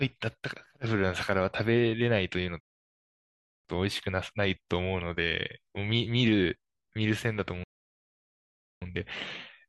いってあったかカラフルな魚は食べれないというのと美味しくな、ないと思うので、もう見、見る、見る線だと思うんで、